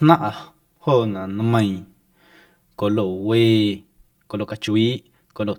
wajnaⁿꞌa joonaꞌ nmeiiⁿ colo wee, colo cachuiiꞌ, colo